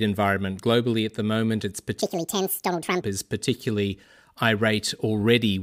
environment globally at the moment. It's particularly tense. Donald Trump is particularly irate already